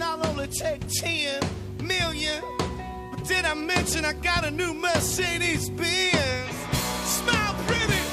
take 10 million. But did I mention I got a new Mercedes Benz?